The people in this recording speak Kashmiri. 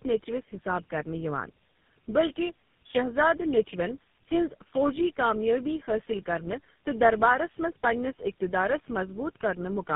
نیٚچِوِس حِسابہٕ کرنہٕ یِوان، بٔلکہِ شہزادٕ نیچِوین ہِنٛزِ فوجی کامیٲبِیہِ حٲصِل کرنہٕ تہٕ دربارس منٛز پنٛنِس اِقتِدارس مضبوٗط كرنٕکہ